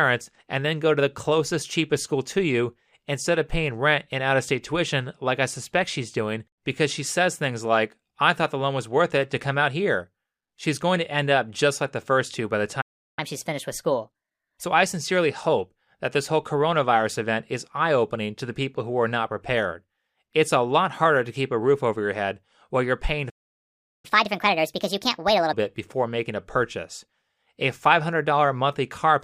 parents and then go to the closest, cheapest school to you instead of paying rent and out of state tuition like I suspect she's doing because she says things like, I thought the loan was worth it to come out here. She's going to end up just like the first two by the time she's finished with school. So I sincerely hope that this whole coronavirus event is eye opening to the people who are not prepared. It's a lot harder to keep a roof over your head while you're paying five different creditors because you can't wait a little bit before making a purchase a $500 monthly car